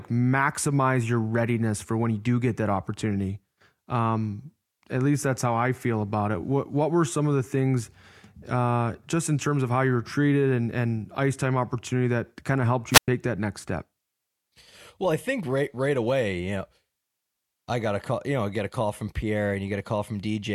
maximize your readiness for when you do get that opportunity. Um, at least that's how I feel about it. What what were some of the things uh, just in terms of how you were treated and, and ice time opportunity that kind of helped take that next step? Well, I think right right away, you know, I got a call, you know, get a call from Pierre and you get a call from DJ